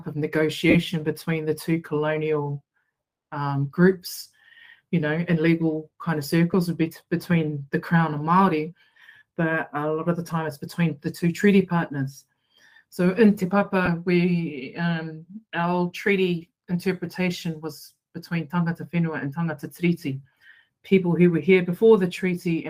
of negotiation between the two colonial um, groups, you know, in legal kind of circles would be between the Crown and Māori, but a lot of the time it's between the two treaty partners. So in Te Papa, we, um, our treaty interpretation was between Tangata Whenua and Tangata Tiriti people who were here before the treaty